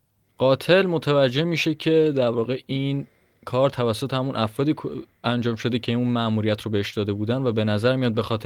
قاتل متوجه میشه که در واقع این کار توسط همون افرادی انجام شده که اون ماموریت رو بهش داده بودن و به نظر میاد به خاطر